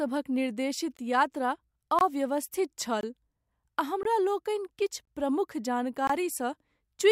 सभक निर्देशित यात्रा अव्यवस्थित छल आ हमरा लोकनि किछु प्रमुख जानकारीसँ